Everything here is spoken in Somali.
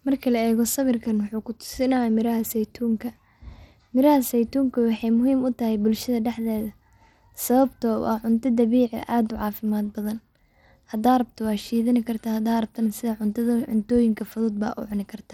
Marki laego sawirka wuxu kutusinaya miraha seytunka, miraha seytunka wexey muhiim utahay bulshada wa cunta dabici oo aad ucafimad badan hda rabto wad shidani hda rabto sida ayad kucuni.